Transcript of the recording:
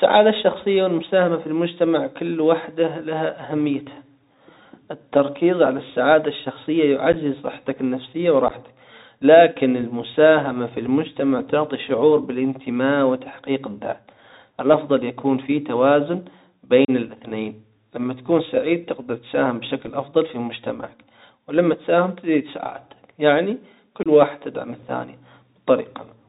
السعادة الشخصية والمساهمة في المجتمع كل وحدة لها أهميتها التركيز على السعادة الشخصية يعزز صحتك النفسية وراحتك لكن المساهمة في المجتمع تعطي شعور بالانتماء وتحقيق الدعم الافضل يكون في توازن بين الاثنين لما تكون سعيد تقدر تساهم بشكل افضل في مجتمعك ولما تساهم تزيد سعادتك يعني كل واحد تدعم الثاني بطريقة ما.